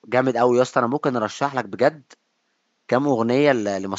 جامد قوي يا اسطى انا ممكن ارشح لك بجد كام اغنيه ل- لمسار